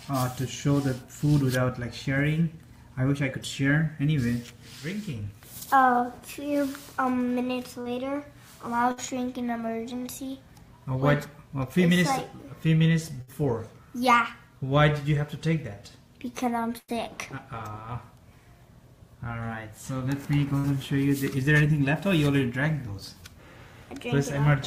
uh, to show the food without like sharing. I wish I could share. Anyway, drinking. Uh, few um, minutes later, um, I was drinking Emergen-C. Uh, what? Well, a few minutes. Like... a few minutes before. Yeah. Why did you have to take that? Because I'm sick. Uh-uh. Alright, so let me go ahead and show you. The, is there anything left? or oh, you already drank those. So it's Emergen-C,